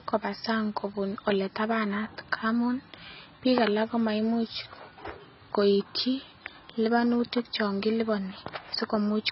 koba sang kobun ole itabanat ngamun, biik alak komaimuch koityi lipanutik chon kiliponi sikomuch